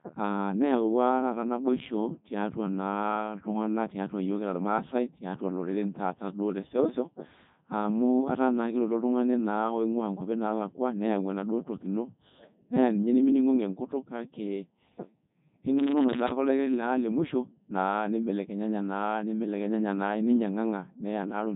aaa neyawua naboisho tiatua naa iltung'ana, tiatua iyook kira ilmaasae tiatua na iloreren taata duo teseuseu, amuu etaa naa kelotu oltung'ani naa oing'ua naa inkuapi naalakua neyau enaduo toki ino neeya ninye nemining'ong'o enkutuk kake, inining'ong'o naake oldaikae lemuisho naa nimbelekenyanya naa nimbelekenyenye naa ninyang'ang'a neya